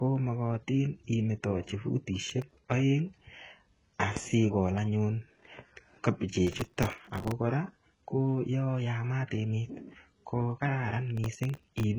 komokotin imetochi futishek oeng asikol anyun kopichechutok. Ako kora ko yo yamat emet kokararan mising